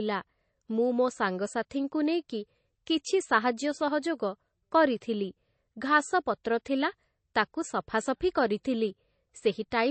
ଥିଲା ମୁଁ ମୋ' ସାଙ୍ଗସାଥୀଙ୍କୁ ନେଇକି କିଛି ସାହାଯ୍ୟ ସହଯୋଗ କରିଥିଲି । ଘାସପତ୍ର ଥିଲା ତାକୁ ସଫାସଫି କରିଥିଲି । ସେହି